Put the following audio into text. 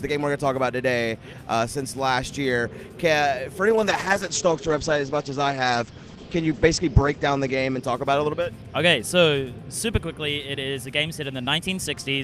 the game we're going to talk about today, uh, since last year. Can, for anyone that hasn't stalked your website as much as I have, can you basically break down the game and talk about it a little bit? Okay, so super quickly, it is a game set in the 1960s